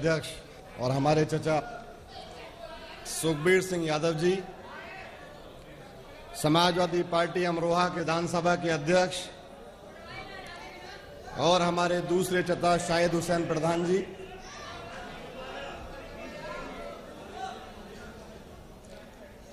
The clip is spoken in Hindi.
और हमारे चचा सुखबीर सिंह यादव जी समाजवादी पार्टी अमरोहा विधानसभा के अध्यक्ष और हमारे दूसरे चचा शाहिद हुसैन प्रधान जी